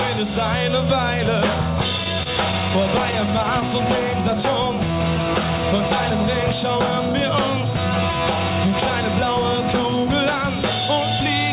zumindest eine Weile. Vorbei am Mars und dem Saturn, von seinem Weg schauen wir uns die kleine blaue Kugel an und fliegen